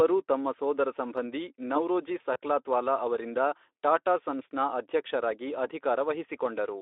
ಅವರು ತಮ್ಮ ಸೋದರಸಂಬಂಧಿ ನೌರೋಜಿ ಸಕ್ಲಾತ್ವಾಲಾ ಅವರಿಂದ ಟಾಟಾ ಸನ್ಸ್ನ ಅಧ್ಯಕ್ಷರಾಗಿ ಅಧಿಕಾರ ವಹಿಸಿಕೊಂಡರು.